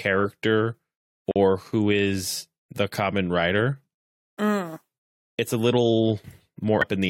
character or who is the Kamen Rider. Mm. It's a little more up in the